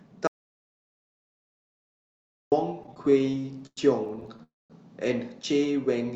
Wong Kwei Cheong and Chay Weng